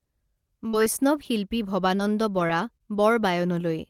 বৈষ্ণৱ শিল্পী ভবানন্দ বৰা বৰবায়নলৈ